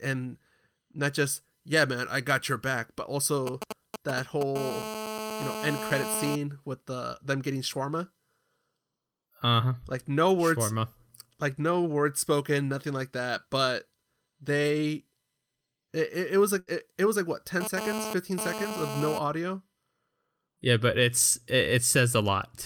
and not just, yeah, man, I got your back, but also that whole, you know, end credit scene with the them getting shawarma. Uh-huh. Like no words shawarma. like no words spoken, nothing like that, but they it, it, it was like it, it was like what 10 seconds 15 seconds of no audio yeah, but it's it, it says a lot.